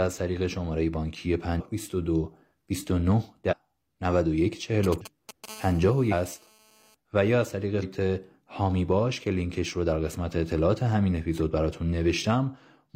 از طریق شماره بانکی 50 22 29 91 45 و یا از طریق سایت هامی باش که لینکش رو در قسمت اطلاعات همین اپیزود براتون نوشتم